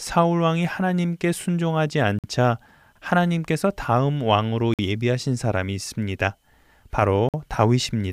사울 왕이 하나님께 순종하지 않자 하나님께서 다음 왕으로 예비하신 사람이 있습니다. 바로 다윗입니다.